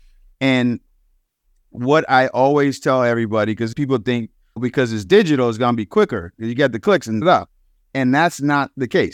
And what I always tell everybody because people think because it's digital, it's gonna be quicker. You get the clicks and stuff, and that's not the case.